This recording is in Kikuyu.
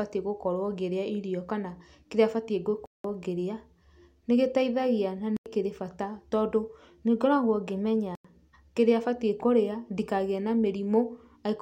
batiĩ gũkorwo ngĩrĩa irio kana kĩrĩa batiĩ gũkorwo ngĩrĩa, nĩ gĩteithagia na kĩrĩ bata tondũ nĩngoragwo ngĩmenya kĩrĩa batiĩ kũrĩa ndikagĩe na mĩrimũ, agĩkoo